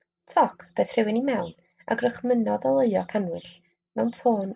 Toc, daeth rhywun i mewn, a gorchymynnodd oleuo cannwyll mewn tôn